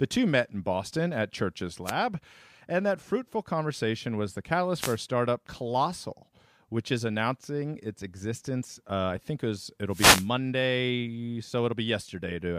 The two met in Boston at Church's lab, and that fruitful conversation was the catalyst for a startup, Colossal which is announcing its existence. Uh, I think it was, it'll be Monday, so it'll be yesterday to